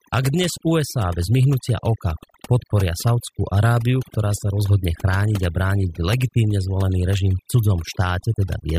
Ak dnes USA bez myhnutia oka podporia Saudskú Arábiu, ktorá sa rozhodne chrániť a brániť legitímne zvolený režim v cudzom štáte, teda v